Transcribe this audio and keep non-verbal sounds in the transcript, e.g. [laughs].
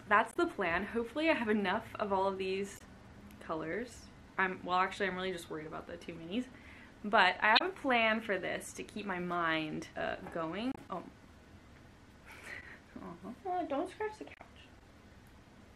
That's the plan. Hopefully I have enough of all of these colors I'm, well actually I'm really just worried about the two minis. But I have a plan for this to keep my mind uh, going. Oh. [laughs] Uh-huh. oh don't scratch the couch.